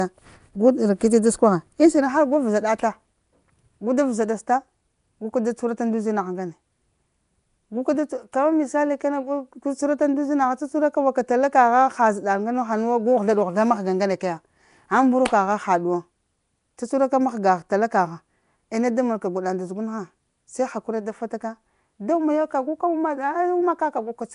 gu rakici d səkwagha unda siɗ har gu vəzəɗata gu da vəzaɗasta guka da cuhura ta ndu uzinagh ŋgane kaman misai kane su ka da cuhura ta ndu uzinah ŋgane cacuhura ka nda uzinagha uka tala kagha ha zəɗal har nogho ghəzla-ɗu-ghəzla mahga ŋgane kaya pghan mburukagha haɗuwo, cacuhura ka mahgagh tala kagha. Aye ne da man ka gwaɗagh nda zəgunha, se hakuri ye da fataka, da wuma kaka aya a wuma kaka gu ka